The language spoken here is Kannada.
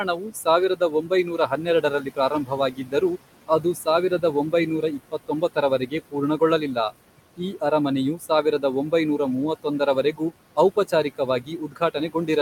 ಸಾವಿರದ ಒಂಬೈನೂರ ಹನ್ನೆರಡರಲ್ಲಿ ಪ್ರಾರಂಭವಾಗಿದ್ದರೂ, ಅದು ಸಾವಿರದ ಒಂಬೈನೂರ ಇಪ್ಪತ್ತೊಂಬತ್ತರವರೆಗೆ ಪೂರ್ಣಗೊಳ್ಳಲಿಲ್ಲ, ಈ ಅರಮನೆಯು ಸಾವಿರದ ಒಂಬೈನೂರ ಮೂವತ್ತೊಂದರವರೆಗೂ ಔಪಚಾರಿಕವಾಗಿ ಉದ್ಘಾಟನೆಗೊಂಡಿರಲಿಲ್ಲ.